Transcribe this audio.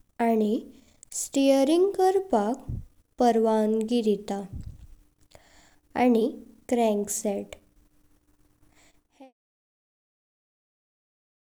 आनी स्टीयरिंग करपाक परवांगी देता आनी क्रांकसेट हे सगळे वंगडा